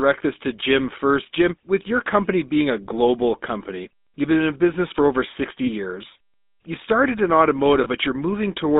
direct this to Jim first. Jim, with your company being a global company, you've been in business for over 60 years. You started in automotive, but you're moving towards